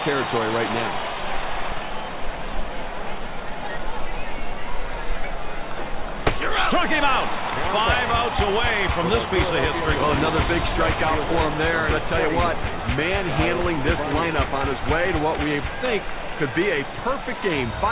territory right now. struck him out. Five outs away from this piece of history. Well, another big strikeout for him there. And I tell you what, manhandling this lineup on his way to what we think could be a perfect game. Five